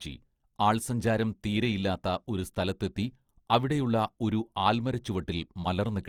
ആൾസഞ്ചാരം തീരെയില്ലാത്ത ഒരു സ്ഥലത്തെത്തി അവിടെയുളള ഒരു ആൽമരച്ചുവട്ടിൽ മലർന്നു